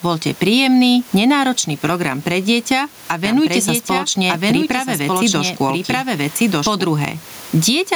voľte príjemný, nenáročný program pre dieťa a venujte sa spoločne príprave veci do škôlky. Po druhé, dieťa